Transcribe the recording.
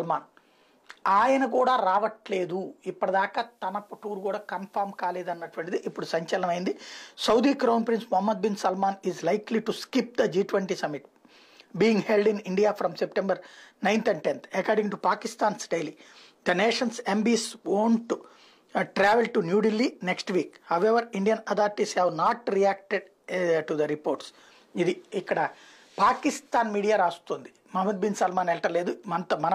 సల్మాన్ ఆయన కూడా రావట్లేదు ఇప్పటిదాకా తన టూర్ కూడా కన్ఫామ్ కాలేదన్నటువంటిది ఇప్పుడు సంచలనమైంది Saudi crown prince Mohammed bin Salman is likely to skip the G twenty summit being held in India from September ninth and tenth according to Pakistan's daily the Nation's MBS won't travel to New Delhi next week however Indian authorities have not reacted to the reports ఇది ఇక్కడ Pakistan media రాస్తుంది Mohammed bin Salman వెళ్ళటం లేదు మనంత మన